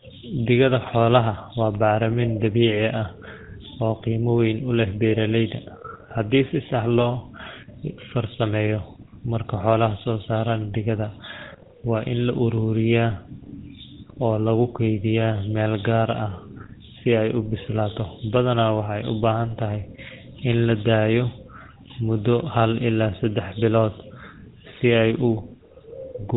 Digada xoolaha waa bacramin dabiici ah oo qiimo weyn u leh beeraleyda, haddii si sax ah loo farsameeyo. Marka xooluhu soo saaraan digada, waa in la ururiyaa oo lagu keydiyaa meel gaar ah si ay u bislaato badanaa waxay u baahan tahay in la daayo muddo hal ilaa seddex bilood si ay u